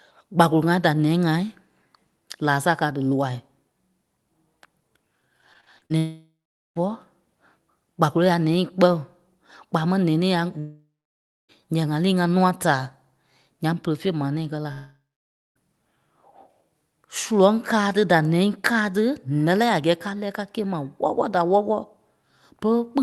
gbakolo ŋai da nɛnî ŋai laa saa káa dí loai. Nɛnîi pɔ́, gbakoloi a nɛnîi kpɛ́o, kpaa máŋ nɛnîi a ǹyɛɛ ŋa liî ŋá nûa taa. Ǹyaŋ bere fíe maa nɛ̃ɛi é kɛ́ la. Surɔ̂ŋ káa tí da ǹɛi káa tí, ǹɛ́lɛɛi a gɛ́ɛ ká kɛ́ ká kîe ma wɔ́lɔ wɔlɔ da wɔlɔ wɔlɔ. Bere ɓé kpîŋ